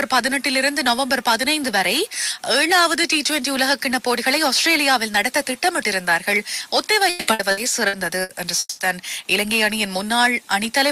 பதினெட்டிலிருந்து November பதினைந்து வரை ஏழாவது டி டுவெண்டி உலக கிண்ண போட்டிகளை ஆஸ்திரேலியாவில் நடத்த திட்டமிட்டிருந்தார்கள் ஒத்திவைக்கப்படுவதே சிறந்தது என்று சொல்லித்தான் இலங்கை அணியின் முன்னாள் அணித்தலைவர்